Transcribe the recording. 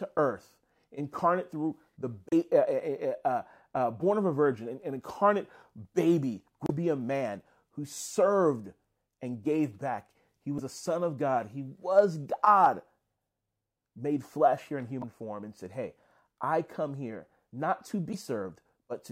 to earth, incarnate through the uh uh, uh, uh, uh, born of a virgin, an, an incarnate baby, be a man who served and gave back he was the Son of God. He was God made flesh here in human form and said, Hey, I come here not to be served, but to